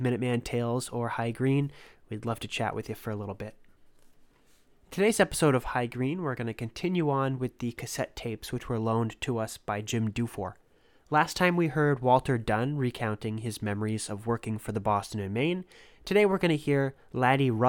Minuteman Tales or High Green, we'd love to chat with you for a little bit. Today's episode of High Green, we're going to continue on with the cassette tapes which were loaned to us by Jim Dufour. Last time we heard Walter Dunn recounting his memories of working for the Boston and Maine. Today we're going to hear Laddie